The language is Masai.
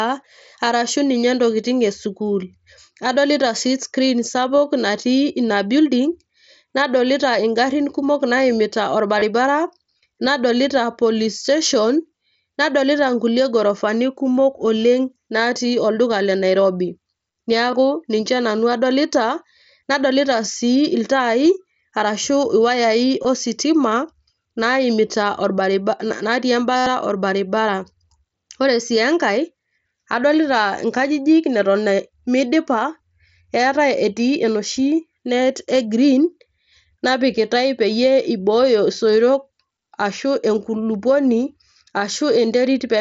arshu ninye ntokitin e sukuul. Adolita sii screen sapuk natii ina building, nadolita ing'arin kumok naimita orbaribara, nadolita police station, nadolita nkulie gorofani kumok oleng natii olduka le Nairobi. Neeku ninje nanu adolita, nadolita sii iltai arashu iwayai ositima naimita orbaribara natii embata orbaribara. Ore sii enkae adolita nkajijik neton midipa, etae etii enoshi net e [cs cs] green napikitai peyie ibooyo isoitok ashu ekuloponi ashu enterit pee